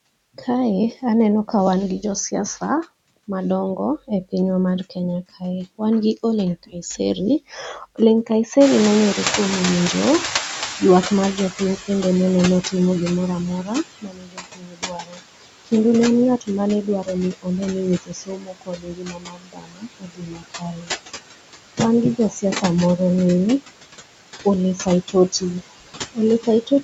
Kae aneno ka wan kod jo siasa madongo e pinywa mar Kenya kae, wan gi Ole Kanseri, Ole Kanseri ne ong'ere kuom winjo ywak mar jopiny kendo neno ni otimo gimoro amora mane jopiny dwaro kendo ne en ng'at mane dwaro ni one niweche somo kod ngima mar dhano odhi makare. Wan kod ja siasa moro ni Ole Saitoti, Ole Saitoti